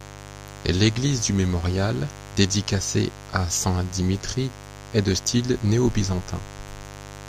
L'église du mémorial, dédicacée à Saint Dimitri, est de style néo-byzantin.